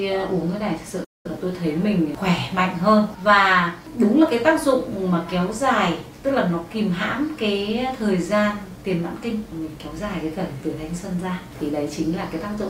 à, uống cái này thực sự là tôi thấy mình khỏe mạnh hơn và đúng là cái tác dụng mà kéo dài tức là nó kìm hãm cái thời gian tiền mãn kinh mình kéo dài cái cần từ thanh xuân ra thì đấy chính là cái tác dụng